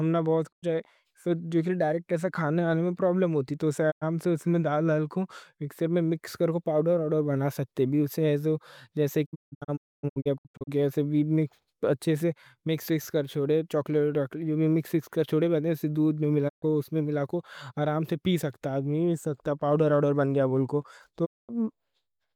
بہت ہے، جو کہ ڈائریکٹ کھانے میں پرابلم ہوتی، تو اسے آرام سے اس میں ڈال، لیکویڈ مکسر میں مکس کر کو پاؤڈر بنا سکتے۔ بھی اسے ایسے کہ بادام آدام ہو گیا، کچھ ہو گیا، اچھے سے مکس فکس کر چھوڑے، چاکلیٹ میں مکس فکس کر چھوڑے۔ بھی اسے دودھ میں ملا کو، اس میں ملا کو آرام سے پی سکتا آدمی، مل سکتا۔ پاؤڈر بن گیا وہ کو تو